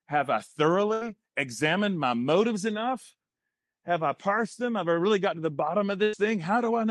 Have I thoroughly examined my motives enough? Have I parsed them? Have I really got to the bottom of this thing? How do I